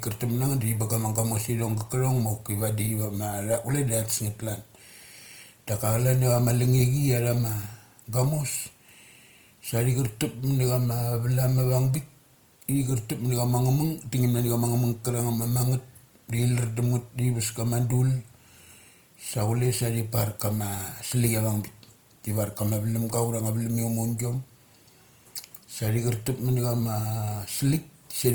kar tup mana ngeth da thi bung gama gamas ithong nga kathong ma choki vaidi va me chule da the tes ngeth klan. Daka chlan ia alung nge athama gamos, sa thi churtup mani chama valum avung bik, thi enartup mani cha ma nga mung. Ti ngim nani chama nga mung ga karung ama mung ngetha da thi lar dam ngeth dathires kama dul sa chule sa thi parkama slik avong avang bik. Ti var kama valumga ura nga ma valumiom ma aungiom sa thi chartup mani chama a slik sa